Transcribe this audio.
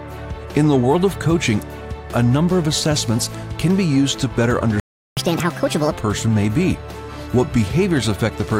In the world of coaching, a number of assessments can be used to better understand how coachable a person may be, what behaviors affect the